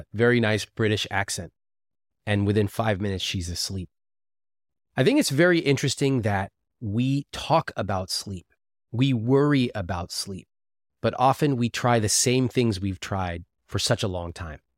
very nice British accent. And within five minutes, she's asleep. I think it's very interesting that we talk about sleep. We worry about sleep, but often we try the same things we've tried for such a long time.